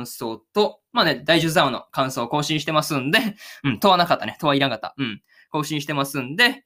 想と、まあね、第13話の感想を更新してますんで、うん、問わなかったね、問はいらんかった。うん、更新してますんで、